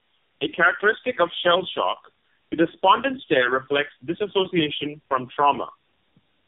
A characteristic of shell shock, the despondent stare reflects dissociation from trauma.